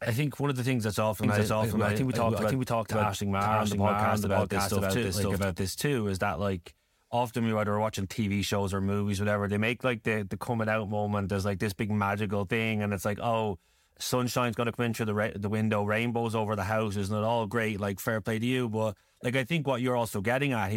I think one of the things that's often I I think we talked about to Aisling Maher on the podcast about this stuff too, like about this too, is that like often we whether we're watching TV shows or movies, whatever, they make like the the coming out moment as like this big magical thing, and it's like oh sunshine's going to come in through the, ra- the window, rainbows over the houses, and it all great. Like, fair play to you. But, like, I think what you're also getting at